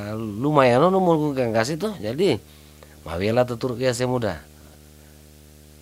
lumayan no numungkakase to jadi mawela tuturu' yase muda